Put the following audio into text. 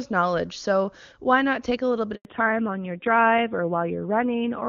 is knowledge. So, why not take a little bit time on your drive or while you're running, or